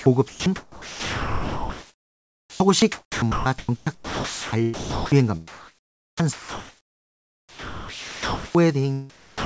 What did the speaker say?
고급스러운 곡조를 자랑하지요. 서구식 결혼 문화가 정착되었음을 알려주는 유행가입니다. 한상일. 당신의 웨딩